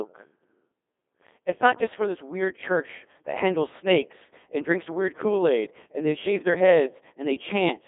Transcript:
It's not just for this weird church that handles snakes and drinks weird Kool Aid and they shave their heads and they chant.